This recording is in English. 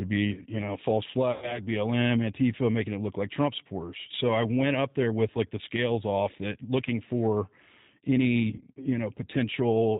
could be, you know, false flag, BLM, Antifa, making it look like Trump supporters. So I went up there with like the scales off that looking for any you know potential